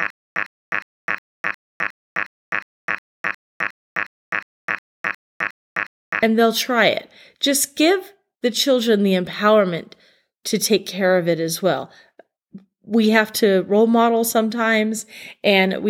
task And they'll try it. Just give the children the empowerment to take care of it as well. We have to role model sometimes, and